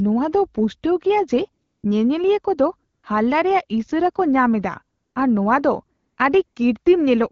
ᱱᱚᱶᱟ ᱫᱚ ᱯᱩᱥᱴᱟᱹᱣ ᱜᱮᱭᱟ ᱡᱮ ᱧᱮᱧᱮᱞᱤᱭᱟᱹ ᱠᱚᱫᱚ ᱦᱟᱞᱞᱟ ᱨᱮᱭᱟᱜ ᱤᱥᱟᱹᱨᱟ ᱠᱚ ᱧᱟᱢᱮᱫᱟ ᱟᱨ ᱱᱚᱶᱟ ᱫᱚ ᱟᱹᱰᱤ ᱠᱤᱨᱛᱤᱢ ᱧᱮᱞᱚᱜ